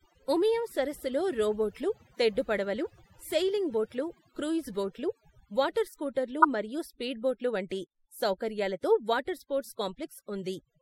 ఉమియం సరస్సులో రో బోట్లు, తెడ్డు పడవలు, సెయిలింగ్ బోట్లు, క్రూయిజ్ బోట్లు, వాటర్ స్కూటర్లు మరియు స్పీడ్ బోట్లు వంటి సౌకర్యాలతో వాటర్ స్పోర్ట్స్ కాంప్లెక్స్ ఉంది.